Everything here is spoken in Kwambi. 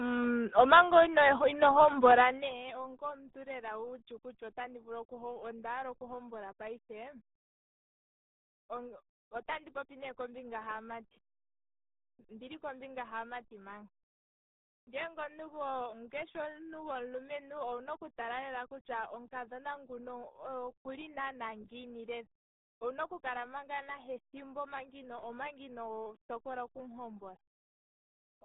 omanga ino hombola ne, onga omuntu wutshi kutya oto vulu, owala okuhombola payife, otandi popi ne kombinga haamati, ondili kombinga haamati payife. ngele omuntu gomulumentu owa pumbwa oku tala kutya omukadhona nguno okuli naana ngiini lela, owuna oku kala nahe ethimbo omanga ino tokola okumu hombola,